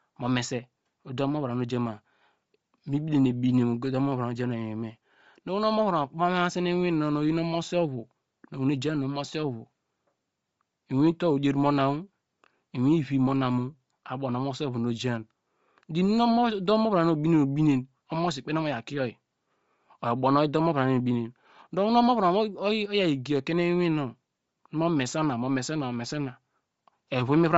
mu mese, ode, momoviram nu ojama, mi derine bine ode omoviram nu oja ma nu nu omoviram okpayi ma se nu iwin nar, nu oyin omosi ovu owene jan nu omosi ovuu, mi wine uto odien mu nam mu, mu iwine ivi mu nam mu, abo nu nu omosi ovu nu ojani du inim nu ode omoviram yor obine, omomosi ikpen oko mo yaw kie yir, oyor ode omoviram mi binem du oho nu omoviram oyaw egi okiene iwinu, mu mese ona, mu mese ona, evo imaviram